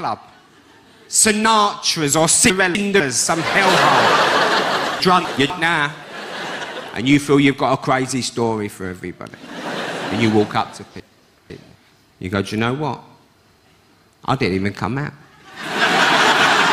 Sinatra's or Cinderella's, some hellhole. You're drunk now, and you feel you've got a crazy story for everybody. And you walk up to people. You go, Do you know what? I didn't even come out.